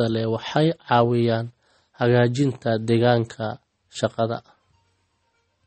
leh waxay caawiyaan hagaajinta deegaanka shaqada.